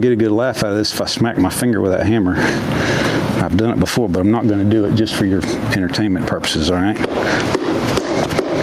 get a good laugh out of this if I smack my finger with that hammer. I've done it before, but I'm not going to do it just for your entertainment purposes, all right?